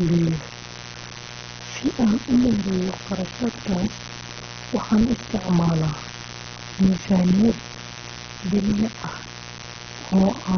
leeyahay. Si aan u maareeyo kharashaadkaas, waxaan isticmaalaa miisaaniyad bille ah oo aan